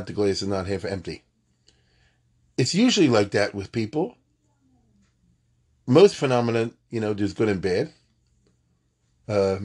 the glass is not half empty. It's usually like that with people. Most phenomena, you know, there's good and bad. Uh,